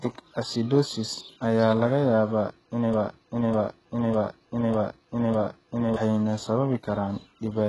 acidosis ayaa laga yaabaa inay waxayna sababi karaan